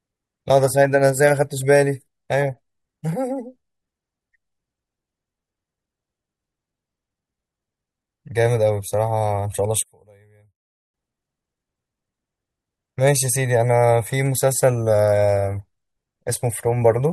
لا ده سعيد ده انا ازاي ما خدتش بالي ايوه جامد أوي بصراحة إن شاء الله أشوفه قريب يعني ماشي يا سيدي أنا في مسلسل آه، اسمه فروم برضو